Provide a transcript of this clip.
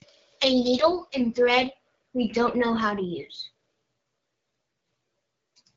A needle and thread we don't know how to use.